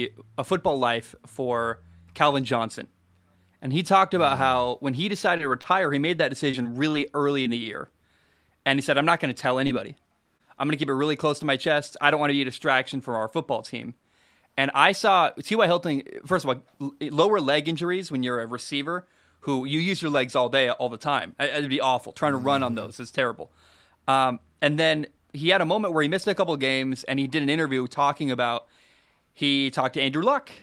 a Football Life for Calvin Johnson, and he talked about mm-hmm. how when he decided to retire, he made that decision really early in the year, and he said, "I'm not going to tell anybody. I'm going to keep it really close to my chest. I don't want to be a distraction for our football team. And I saw T.Y. Hilton, first of all, lower leg injuries when you're a receiver who you use your legs all day, all the time. It'd be awful. Trying to run on mm-hmm. those is terrible. Um, and then he had a moment where he missed a couple games and he did an interview talking about he talked to Andrew Luck